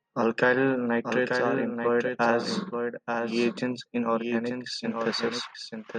Alkyl nitrates are employed as reagents in organic synthesis.